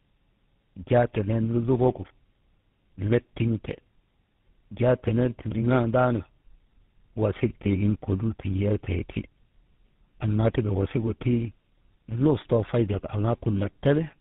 jaa tenen nunduŋogu met tiŋte, jaa tenen tindiŋandaanu wasik tiigin koluu tin̰ertee ti, annaa tika wasigu tii nus too faydek aŋaa kulak tene,